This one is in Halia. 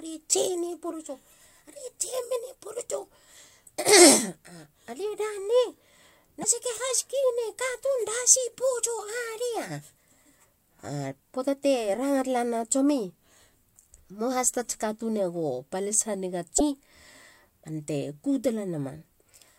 re tseni porotso. Are tse mene porotso. ahh. Are rane seke haskine katun dasi poutso adia. A puata te ranga talana na tsomi. mua has tats katun ego palis haniga bante kutala nama.